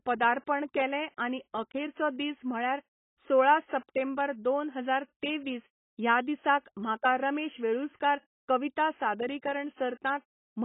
पदार्पण केलें आनी अखेरचो दीस म्हळ्यार सोळा सप्टेंबर दोन हजार तेव्वीस ह्या दिसाक म्हाका रमेश वेळुस्कार कविता सादरीकरण सर्तांक